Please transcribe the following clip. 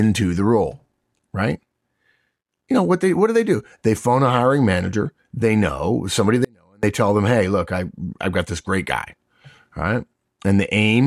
into the role, right? You know, what they, what do they do? They phone a hiring manager. They know somebody they they tell them, Hey, look, I, I've got this great guy. All right. And the aim